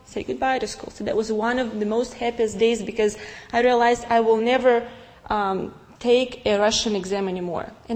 say goodbye to school. So that was one of the most happiest days because I realized I will never um, take a Russian exam anymore, and